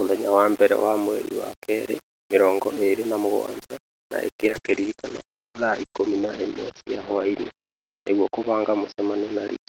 mũthenya wa mbere wa mweri wa kerĩ mĩrongo ĩĩrĩ na mũgwanja na ĩkira kĩririkano thaa ikũmi na ĩmwe cia hwaĩinĩ nĩguo kũbanga mũcemanio na